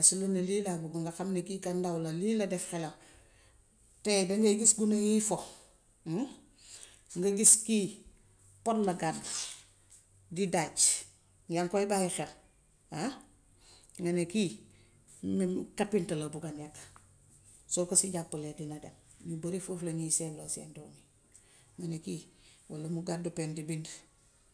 su la nee lii laa bugg nga xam kii kat ndaw la lii la def xelam, te dangay gis gune yiy fo nga gis kii pon la gàddu di daaj. Yaaŋ koy bàyyi xel nga ne kii kapinta la bugg a nekk. Soo ko si jàppalee dina dem. Ñu bare foofu lañuy seetloo seen doom yi, ñu ne kii walla mu gàddu pen de bind